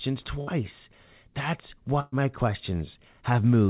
twice. That's why my questions have moved